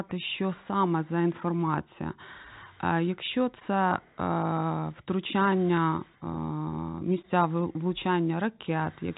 що саме за інформація. Е, якщо це е, втручання е, місця влучання ракет,